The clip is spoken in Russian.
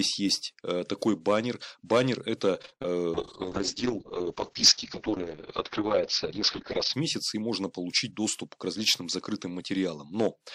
здесь есть э, такой баннер. Баннер – это э, раздел э, подписки, которая открывается несколько раз в месяц, и можно получить доступ к различным закрытым материалам. Но